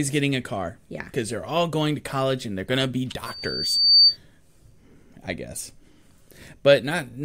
getting a car. Yeah. Because they're all going to college and they're gonna be doctors. I guess. But not